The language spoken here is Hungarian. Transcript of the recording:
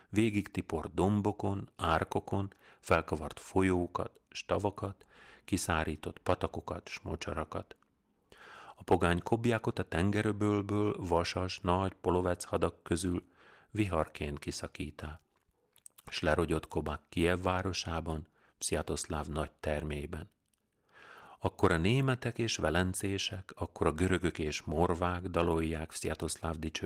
végig tipor dombokon, árkokon, felkavart folyókat, stavakat, kiszárított patakokat, smocsarakat. A pogány kobjákot a tengeröbölből vasas, nagy polovec hadak közül viharként kiszakítá, s lerogyott kobák Kiev városában, Psziatoszláv nagy termében akkor a németek és velencések, akkor a görögök és morvák dalolják Sziatoszláv